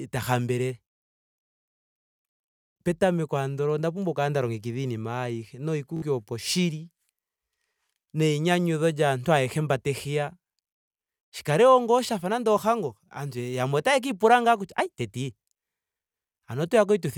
ta hambelele. Petameko andola onda pumbwa oku kala nda longekidha iinima ayihe noshikuki opo shili. neinyanyudho lyaantu ayehe mba te hiya shi kale wo ngaa nando sha fa ohango. Aantu yamwe otaaka ipula ngaa kutya ai teeti ano otweya koshituthi